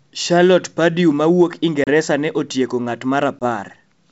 Charlotte Purdue mawuok Ingresa ne otieko ng`at mar apar.